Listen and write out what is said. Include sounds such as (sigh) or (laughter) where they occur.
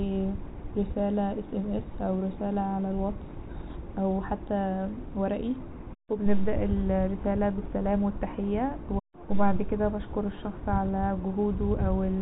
(hesitation) رسالة قصيرة أو رسالة على الواتس أو حتى ورقي وبنبدأ الرسالة بالسلام والتحية وبعد كده بشكر الشخص على وجوده أو